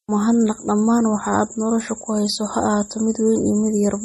U mahad naq dhammaan waxa aad nolosha ku hayso ha ahaato mid weyn iyo mid yarba.